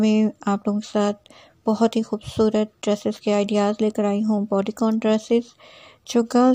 में आप लोगों के साथ बहुत ही खूबसूरत ड्रेसेस के आइडियाज़ लेकर आई हूँ बॉडीकॉन ड्रेसेस जो गर्ल्स